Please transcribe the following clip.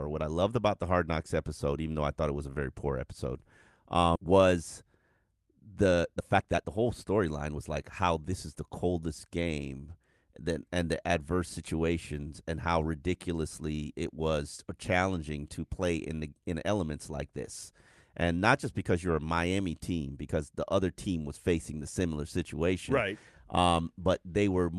What I loved about the Hard Knocks episode, even though I thought it was a very poor episode. Um, was the the fact that the whole storyline was like how this is the coldest game then and the adverse situations and how ridiculously it was challenging to play in the in elements like this and not just because you're a Miami team because the other team was facing the similar situation right um, but they were